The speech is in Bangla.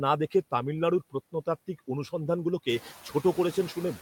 না দেখে তামিলনাড়ুর প্রত্নতাত্ত্বিক অনুসন্ধানগুলোকে ছোট করেছেন শুনে